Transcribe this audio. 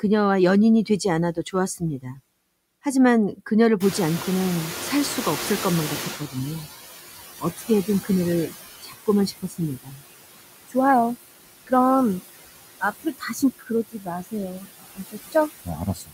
그녀와 연인이 되지 않아도 좋았습니다. 하지만 그녀를 보지 않고는 살 수가 없을 것만 같았거든요. 어떻게든 그녀를 잡고만 싶었습니다. 좋아요. 그럼 앞으로 다신 그러지 마세요. 아, 셨죠 어, 알았어,